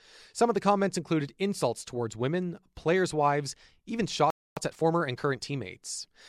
Some of the comments included insults towards women, players' wives, even shots at former and current teammates.